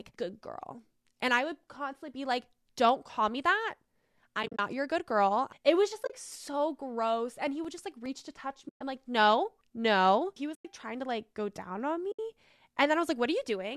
like good girl, and I would constantly be like don't call me that. I'm not your good girl. It was just like so gross. And he would just like reach to touch I'm like, no, no. He was like trying to like go down on me. And then I was like, what are you doing?